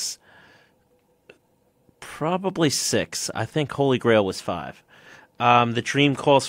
probably six. I think Holy Grail was five. Um, the Dream Calls